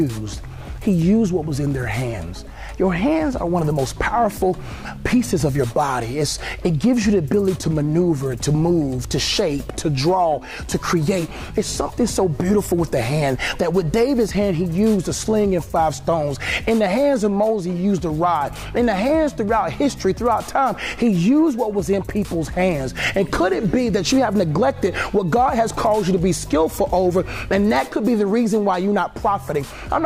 used he used what was in their hands. Your hands are one of the most powerful pieces of your body. It's, it gives you the ability to maneuver, to move, to shape, to draw, to create. It's something so beautiful with the hand that with David's hand, he used a sling and five stones. In the hands of Moses, he used a rod. In the hands throughout history, throughout time, he used what was in people's hands. And could it be that you have neglected what God has called you to be skillful over, and that could be the reason why you're not profiting? I'm